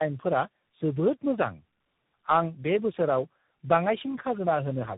आयेनफोरा जोबोद मोजां! आं बे बोसोराव बाङाइसिन खाजोना होनो